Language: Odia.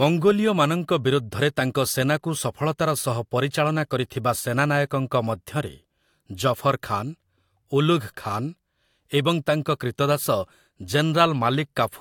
ମଙ୍ଗୋଲୀୟମାନଙ୍କ ବିରୁଦ୍ଧରେ ତାଙ୍କ ସେନାକୁ ସଫଳତାର ସହ ପରିଚାଳନା କରିଥିବା ସେନାନାୟକଙ୍କ ମଧ୍ୟରେ ଜଫର୍ ଖାନ୍, ଉଲୁଘ୍ ଖାନ୍ ଏବଂ ତାଙ୍କ କ୍ରୀତଦାସ ଜେନେରାଲ ମାଲିକ୍ କାଫୁର୍